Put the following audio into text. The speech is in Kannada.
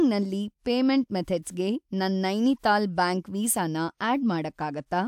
ಅಲ್ಲಿ ಪೇಮೆಂಟ್‌ ಮೆಥಡ್ಸ್‌ಗೆ ನನ್‌ ನೈನಿತಾಲ್‌ ಬ್ಯಾಂಕ್ ವೀಸಾ ನ ಆಡ್‌ ಮಾಡಕ್ಕಾಗತ್ತಾ?